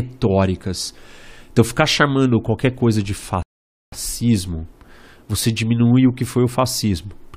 retóricas. Então, ficar chamando qualquer coisa de fascismo, você diminui o que foi o fascismo.